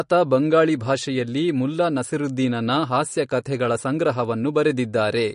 ಆತ ಬಂಗಾಳಿ ಭಾಷೆಯಲ್ಲಿ ಮುಲ್ಲಾ ನಸೀರುದ್ದೀನನ ಹಾಸ್ಯ ಕಥೆಗಳ ಸಂಗ್ರಹವನ್ನು ಬರೆದಿದ್ದಾರೆ.